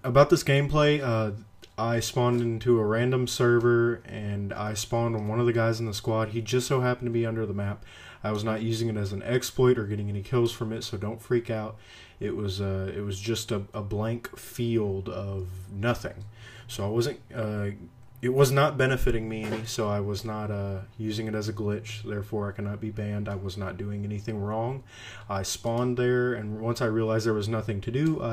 about this gameplay, uh, I spawned into a random server and I spawned on one of the guys in the squad. He just so happened to be under the map. I was not using it as an exploit or getting any kills from it, so don't freak out. It was uh, it was just a, a blank field of nothing, so I wasn't uh, it was not benefiting me any, so I was not uh, using it as a glitch. Therefore, I cannot be banned. I was not doing anything wrong. I spawned there, and once I realized there was nothing to do, I